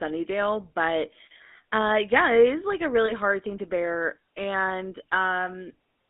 Sunnydale. But uh, yeah, it is like a really hard thing to bear. And um,